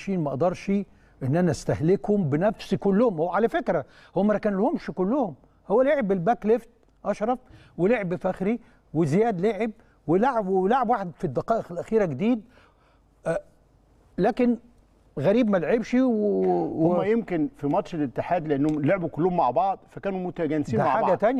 ما اقدرش ان انا استهلكهم بنفسي كلهم هو على فكره هو ما كانلهمش كلهم هو لعب بالباك ليفت اشرف ولعب فخري وزياد لعب ولعب ولعب واحد في الدقائق الاخيره جديد أه، لكن غريب ما لعبش و... و... هم يمكن في ماتش الاتحاد لانهم لعبوا كلهم مع بعض فكانوا متجانسين مع بعض ده حاجه ثانيه